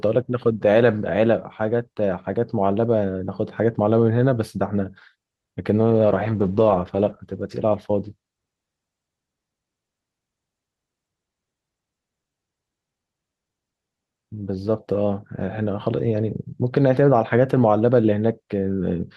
اقول لك ناخد علب علب حاجات حاجات معلبة ناخد حاجات معلبة من هنا بس ده احنا كأننا رايحين ببضاعة فلا هتبقى تقيلة على الفاضي بالظبط اه احنا خلاص يعني ممكن نعتمد على الحاجات المعلبة اللي هناك آه،